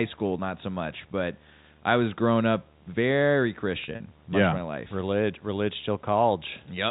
school, not so much, but I was growing up very Christian much Yeah. of my life. Relig, relig till college. Yep.